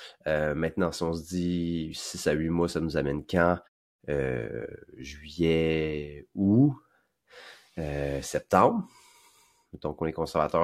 maintenant, si on se dit 6 à 8 mois, ça nous amène quand? juillet, août, septembre. Donc, on est conservateur